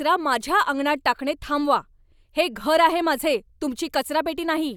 माझ्या अंगणात टाकणे थांबवा. हे घर आहे माझे, तुमची कचरापेटी नाही!